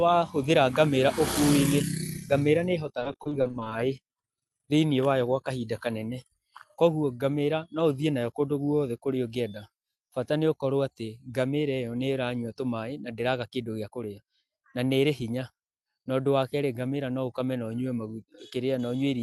wahũthĩra ngamĩra ũkui-inĩ, ngamĩra nĩ hotaga kũiga maĩ thĩinĩ wayo gwa kahinda kanene, kwoguo ngamĩra no ũthiĩ nayo kũndũ gwothe kũrĩa ũngĩenda, bata nĩ atĩ ngamĩra ĩyo nĩranyua tũmaĩ na ndĩraga kĩndũ gĩa kũrĩa, na nĩrĩ hinya, na ũndũ wa kerĩ, ngamĩra no ũkame na ũnyue iria